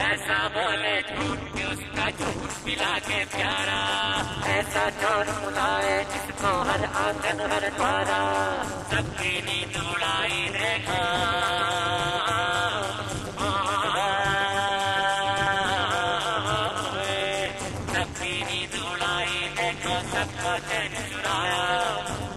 झूठ पिला के प्यारा ऐसा चोर बुलाए जिसको हर आंगन हर द्वारा